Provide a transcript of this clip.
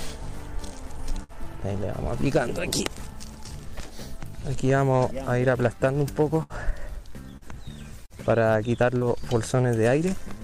Ahí le vamos aplicando aquí. Aquí vamos a ir aplastando un poco para quitar los bolsones de aire.